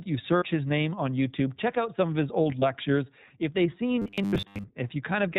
you search his name on YouTube, check out some of his old lectures. If they seem interesting, if you kind of get